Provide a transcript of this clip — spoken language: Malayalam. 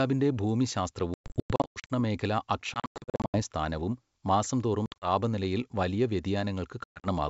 ഭൂമിശാസ്ത്രവും ഉപഉഷ്ണമേഖലാ അക്ഷാംശപരമായ സ്ഥാനവും മാസംതോറും താപനിലയിൽ വലിയ വ്യതിയാനങ്ങൾക്ക് കാരണമാകുന്നു.